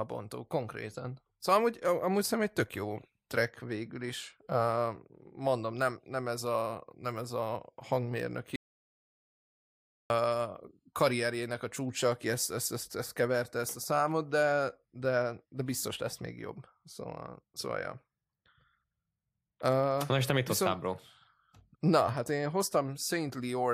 formabontó, konkrétan. Szóval amúgy, amúgy szerintem egy tök jó track végül is. Uh, mondom, nem, nem, ez a, nem ez a hangmérnöki uh, karrierjének a csúcsa, aki ezt, ezt, ezt, ezt keverte, ezt a számot, de, de, de biztos lesz még jobb. Szóval, szóval ja. Uh, Na és te mit viszont, hoztál, bro? Na, hát én hoztam Saint Lior-tól,